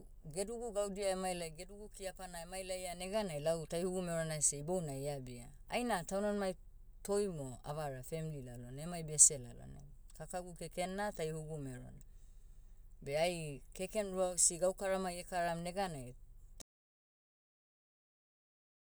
gedugu gaudia emailai gedugu kiapana emailaia neganai lau taihugu merona ese ibounai eabia. Aina taunmanimai, toi mo avara femli lalonai emai bese lalonai. Kakagu keken na taihugu merona. Beh ai, keken ruaosi gaukaramai ekaram neganai,